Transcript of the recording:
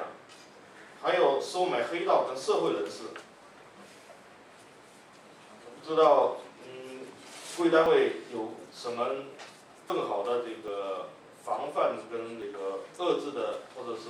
还有收买黑道跟社会人士，我不知道，嗯，贵单位有什么更好的这个防范跟那个遏制的，或者是